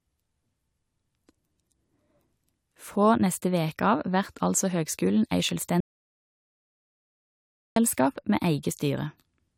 Frå neste veke av vert altså høgskulen ei sjølvstendig aksjeselskap med eige styre.